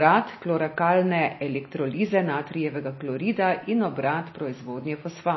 obrat kloralkalne elektrolize natrijevega klorida in obrat proizvodnje fosfatov.